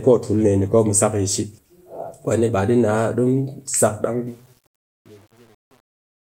po tul dee ni, ko mu sak a shit, kwani ba di naa, daa sak dang mu ji mu kiyet,